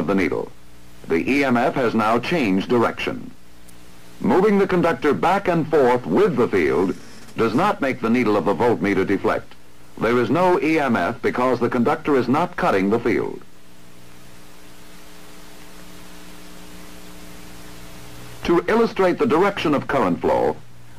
of the needle. The EMF has now changed direction. Moving the conductor back and forth with the field does not make the needle of the voltmeter deflect. There is no EMF because the conductor is not cutting the field. To illustrate the direction of current flow,